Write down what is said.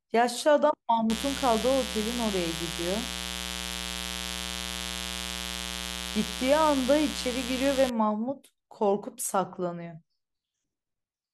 Yaşlı adam Mahmut'un kaldığı otelin oraya gidiyor. Gittiği anda içeri giriyor ve Mahmut korkup saklanıyor.